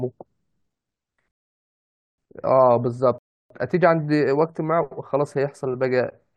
م- آه بالظبط هتيجي عند وقت ما وخلاص هيحصل بقى